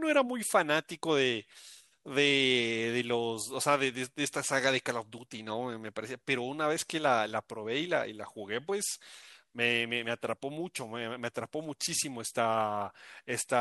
no era muy fanático de, de los, o sea, de, de- de esta saga de Call of Duty, ¿no? Me, me parece, pero una vez que la, la probé y la, y la jugué, pues me, me- me atrapó mucho, me, me atrapó muchísimo esta, esta,